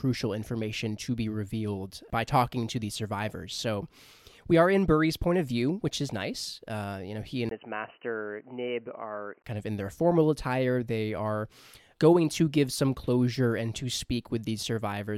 crucial information to be revealed by talking to these survivors. So we are in Burry's point of view, which is nice. Uh, you know, he and his master Nib are kind of in their formal attire. They are going to give some closure and to speak with these survivors,